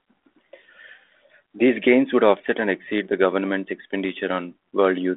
These gains would offset and exceed the government's expenditure on World Youth